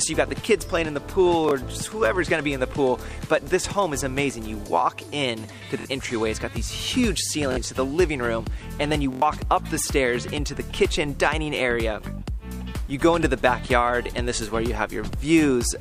just you have got the kids playing in the pool or just whoever's gonna be in the pool. But this home is amazing. You walk in to the entryway, it's got these huge ceilings to the living room, and then you walk up the stairs into the kitchen dining area. You go into the backyard, and this is where you have your views